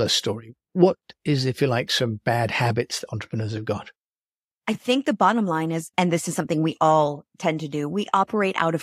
a story? what is, if you like, some bad habits that entrepreneurs have got? I think the bottom line is, and this is something we all tend to do, we operate out of